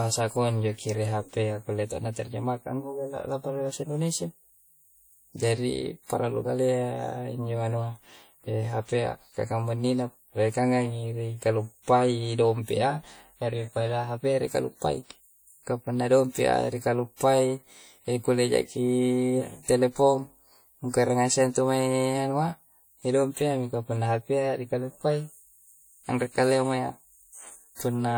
Abbasa konjo ki ri hapea kulle to' na terjemahkang google a lampa ri bahasa indonesia. Jari parallu kalea injo anua, e hapea. Ka kamunnina, riekangngangi rikaluppai dompe'a daripada hape a rikaluppai. Ka punna dompe'a rikaluppai, e kulle jaki attelepong angkua erangngang sa'a intu mae anua, e dompe'a. Mingka punna hapea dikaluppai, anrekkaleamoyya.